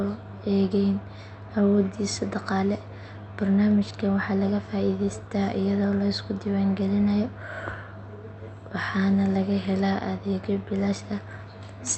eegeyn awooddiisa dhaqaale. Barnaamijkan waxaa laga faa'iidaystaa iyadoo la iska diiwaangelinayo waxaana laga helaa adeegyo bilaash ah